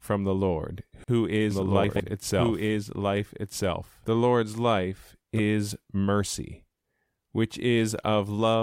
from the Lord, who is life itself. The Lord's life is mercy, which is of love